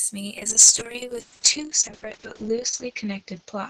Me" is a story with two separate but loosely connected